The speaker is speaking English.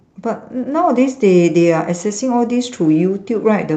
but nowadays they they are assessing all these through YouTube right the